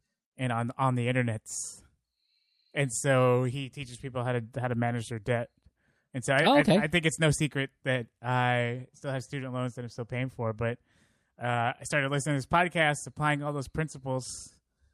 and on on the internets, and so he teaches people how to how to manage their debt. And so I, oh, okay. I, I, think it's no secret that I still have student loans that I'm still paying for, but uh, I started listening to his podcast, applying all those principles,